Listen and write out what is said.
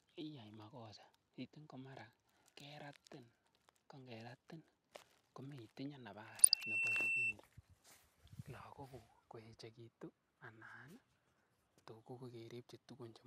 iyai makosa sitya mara keratin. Ko ngeratin komeitinye nafas nebo irip lagokuk koechegitu anan to koipchi tuguk